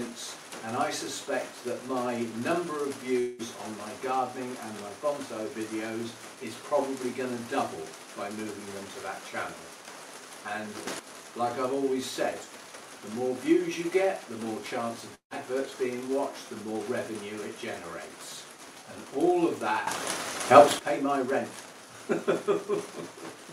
And I suspect that my number of views on my gardening and my bonsai videos is probably going to double by moving them to that channel. And like I've always said, the more views you get, the more chance of adverts being watched, the more revenue it generates. And all of that helps pay my rent and